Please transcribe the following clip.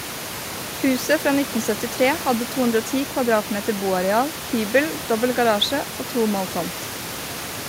Huset fra 1973 hadde 210 kvadratmeter boareal, hybel, dobbel garasje og to mål tomt.